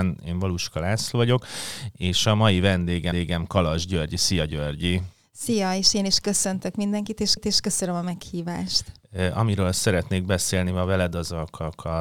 Én Valuska László vagyok, és a mai vendégem Kalas Györgyi. Szia Györgyi! Szia, és én is köszöntök mindenkit, és köszönöm a meghívást. Amiről szeretnék beszélni ma veled, azok